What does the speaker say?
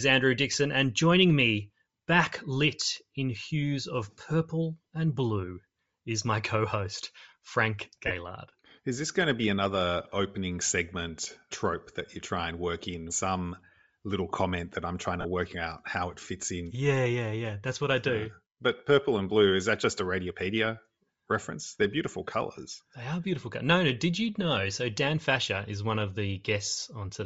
Andrew Dixon, and joining me, backlit in hues of purple and blue, is my co host, Frank Gaillard. Is this going to be another opening segment trope that you try and work in? Some little comment that I'm trying to work out how it fits in. Yeah, yeah, yeah. That's what I do. but purple and blue, is that just a Radiopaedia reference? They're beautiful colors. They are beautiful colors. No, no. Did you know? So Dan Fascia is one of the guests on